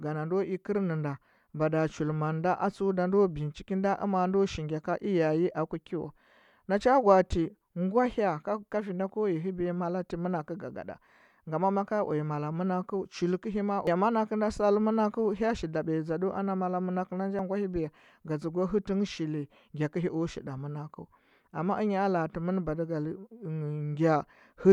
ga na ndo i kɚrnɚnda, mada chul manda, atsndo binciki nda amando shilngya ka iyaye kuki wa nacha gwaati ngwahya mɚnakɚcha gagaɗa ngama maka uya mala mɚnakɚu chulkɚhi ma o ya mo nakɚnda bal mɚnakɚu hya shil dabiyadzaɗeu ana mala mɚnakɚ ndanjo ngwahibiya ga dzugwa hɚtɚnghɚ shili ngya kɚhyo a shilɗa mɚnakɚu amma ɚnya a latɚmɚn badɚgal ngya